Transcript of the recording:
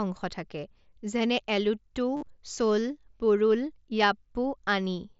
অংশ থাকে, যেনে এলুত্তু, চোল, পোৰুল, য়াপ্পু, আনি।